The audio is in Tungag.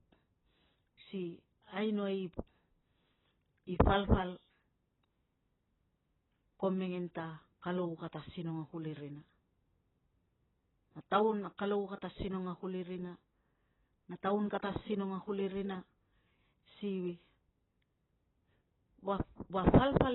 si ainoai i palpal ko mengen ta kalou kata asinong a kuli rina. Na taun kata asinong a kuli rina na taun kata asinong a kuli rina si va palpalima